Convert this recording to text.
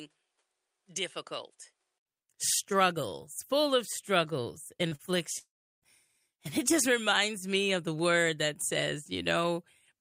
difficult, struggles, full of struggles and afflictions. And it just reminds me of the word that says, you know,